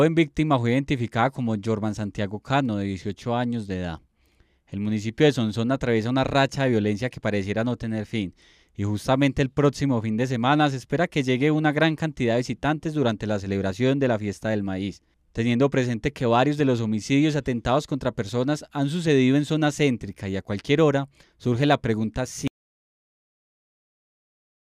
víctima fue identificada como Jorman Santiago Cano, de 18 años de edad. El municipio de Sonzón atraviesa una racha de violencia que pareciera no tener fin, y justamente el próximo fin de semana se espera que llegue una gran cantidad de visitantes durante la celebración de la fiesta del maíz, teniendo presente que varios de los homicidios y atentados contra personas han sucedido en zona céntrica y a cualquier hora, surge la pregunta si brindar